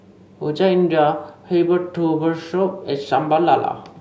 Rojak India Herbal Soup and Sambal Lala